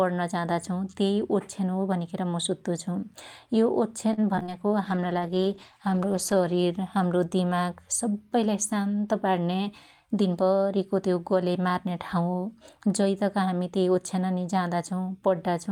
मण्न जादा छु त्यइ ओक्ष्यान हो भनिखेर म सोत्तो छु । यो ओक्ष्यान भन्याको हाम्रा लागि हाम्रो शरीर हाम्रो दिमाक सब्बैलाई शान्त पाणन्या दिनभरीको त्यो गल्याई मार्न्या ठाँउ हो । जैतक हामि त्यई ओक्ष्याननी जादाछु पड्डा छु